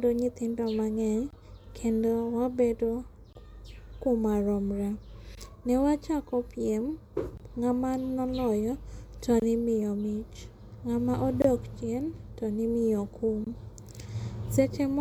nyithindo mang'eny kendo wabedo kuma romre. Newachako piem ng'ama noloyo to ne imiyo mich ng'ama odok chien to ni miyo kum. Seche